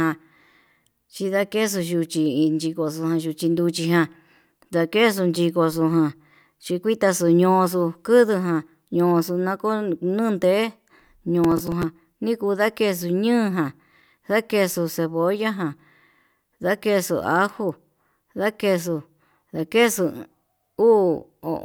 ján chindakexu nruchi iin chikoxo nruchi jan ndakexu nrukuxu ján chikuita xuñoxo kunduján ñoxo nakón nakonde ñoxu ján nikuu ndakexu ñoján, ndakexu cebolla ján ndakexuu ajó, ndakexo uu